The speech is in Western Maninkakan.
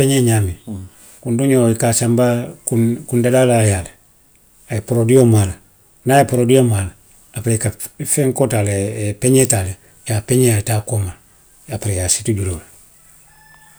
peňee ňaamiŋ, kuntiňoo i ka a sanba kuŋ, kuŋ dadaa yaa le, a ye poroodio maa a la, niŋ a ye poroodio maa a la. aperee i ka fenkoo taa le peňee taa le i ye a peňee a ye taa kooma, aperee i ye a siti juloo la.